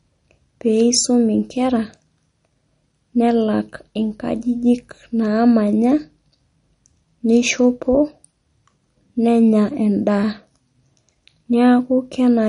peisum inkera nelak inkajijik naamanya, neishopo, nenya endaa. Niaku kenare